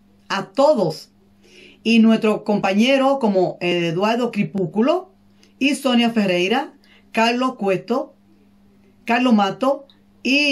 a todos y nuestro compañero como eh, Eduardo Cripúculo y Sonia Ferreira, Carlos Cueto, Carlos Mato